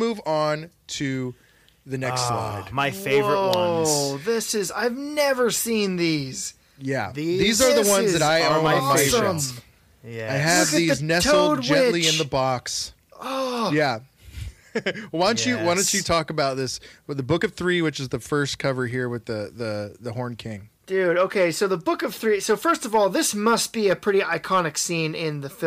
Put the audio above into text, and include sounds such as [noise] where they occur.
move on to the next oh, slide. My favorite Whoa, ones. This is I've never seen these. Yeah, these, these are the ones that I own my awesome. Yeah. I have these the nestled gently witch. in the box. Oh. Yeah. [laughs] why don't yes. you why don't you talk about this with the Book of Three, which is the first cover here with the the the Horn King. Dude, okay, so the Book of Three. So first of all, this must be a pretty iconic scene in the